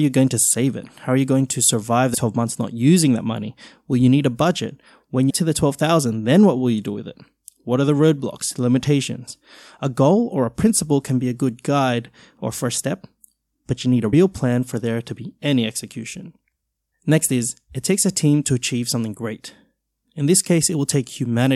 you going to save it? How are you going to survive 12 months not using that money? Well, you need a budget. When to the 12,000, then what will you do with it? What are the roadblocks, limitations? A goal or a principle can be a good guide or first step, but you need a real plan for there to be any execution. Next is, it takes a team to achieve something great. In this case, it will take humanity